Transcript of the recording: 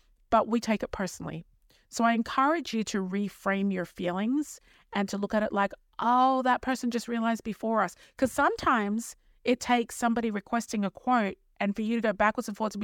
But we take it personally. So I encourage you to reframe your feelings and to look at it like, oh, that person just realized before us. Because sometimes it takes somebody requesting a quote and for you to go backwards and forwards and be